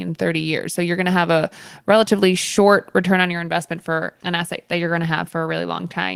and 30 years. So you're going to have a relatively short return on your investment for an asset that you're going to have for a really long time.